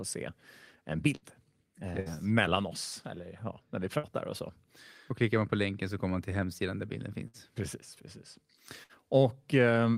se en bild Eh, yes. mellan oss, eller ja, när vi pratar och så. Och klickar man på länken så kommer man till hemsidan där bilden finns. Precis, precis. Och eh,